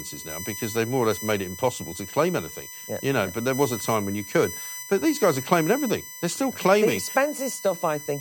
now because they've more or less made it impossible to claim anything, yeah. you know, but there was a time when you could. But these guys are claiming everything. They're still claiming. The expenses stuff, I think,